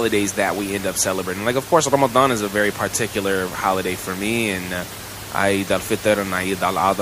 holidays that we end up celebrating, like, of course, Ramadan is a very particular holiday for me, and uh, Eid al-Fitr and Eid al-Adha,